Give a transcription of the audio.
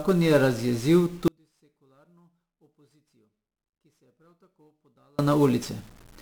Zakon je razjezil na ulice.